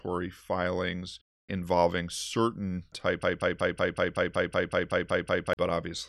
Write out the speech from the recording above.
filings involving certain types but obviously